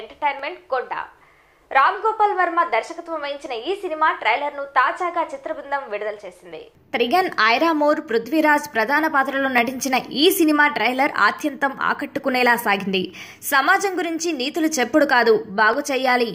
entertainment Konda Ram Gopal Varma దర్శకత్వం వహించిన ఈ సినిమా ట్రైలర్ను తాజాగా చిత్ర బృందం విడుదల చేసింది త్రిగన్ ఐరామోర్ పృథ్వీరాజ్ ప్రధాన పాత్రలో నటించిన ఈ సినిమా ట్రైలర్ ఆత్యంతం ఆకట్టుకునేలా సాగింది సమాజం గురించి నీతులు చెప్పుడు కాదు బాగు చేయాలి